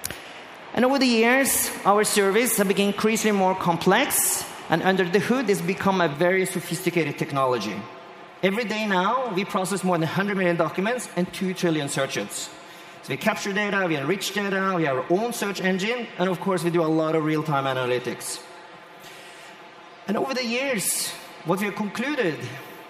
And over the years, our service has become increasingly more complex, and under the hood, it's become a very sophisticated technology. Every day now, we process more than 100 million documents and 2 trillion searches. So we capture data, we enrich data, we have our own search engine, and of course, we do a lot of real-time analytics. And over the years, what we have concluded